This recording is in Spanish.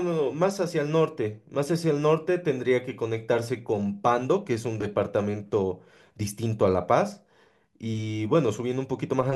no, no, más hacia el norte. Más hacia el norte tendría que conectarse con Pando, que es un departamento distinto a La Paz. Y bueno, subiendo un poquito más al